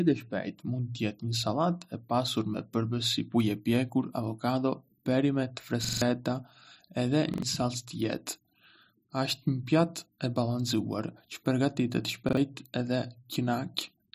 e shpejtë mund të jetë një sallatë e pasur me përbërës si pulë e pjekur, avocado, perime të freskëta edhe një salcë të lehtë. Asht një pjatë e balancuar, çë përgatitet shpejt edhe kënaq